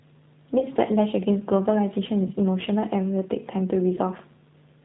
this backlash against globalisation is emotional and will take time to resolve